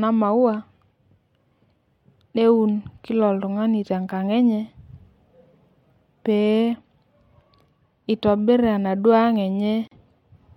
maua neuni Kila oltungani tenkang enye. pee eitobir enaduoo ang enye,